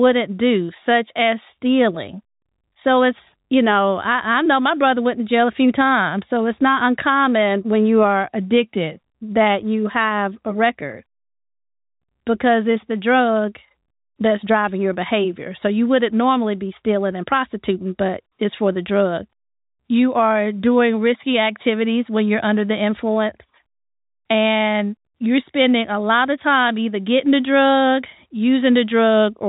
wouldn't do, such as stealing. So it's, you know, I, I know my brother went to jail a few times. So it's not uncommon when you are addicted that you have a record because it's the drug that's driving your behavior. So you wouldn't normally be stealing and prostituting, but it's for the drug. You are doing risky activities when you're under the influence. And you're spending a lot of time either getting the drug, using the drug, or